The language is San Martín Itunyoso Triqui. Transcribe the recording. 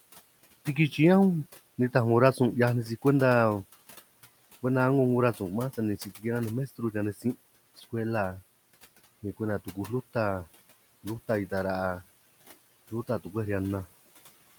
Riki chiñánj unj nitaj 'ngo rasun 'hiaj nej sij kwenta kwenta a'ngo 'ngo rasun manj sani si tikián nej maestru riñan nej sin' skwela min kwenta tukuj luta luta ita ra'a, luta tukwej riñan nnanj